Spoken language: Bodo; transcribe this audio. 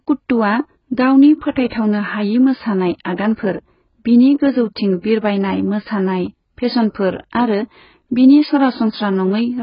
तेनकुट्टूआ गावनि फोथायथावनो हायै मोसानाय आगानफोर, बिनि गोजौथिं बिरबायनाय मोसानाय फेसनफोर आरो बिनि सरासनस्रा नङै